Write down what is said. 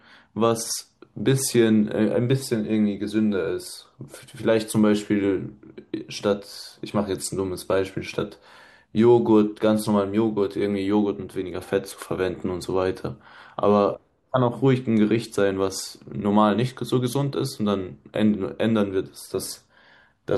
was ein bisschen, äh, ein bisschen irgendwie gesünder ist. F- Vielleicht zum Beispiel äh, statt, ich mache jetzt ein dummes Beispiel, statt Joghurt, ganz normalen Joghurt, irgendwie Joghurt mit weniger Fett zu verwenden und so weiter. Aber kann auch ruhig ein Gericht sein, was normal nicht so gesund ist und dann änd- ändern wir das, dass das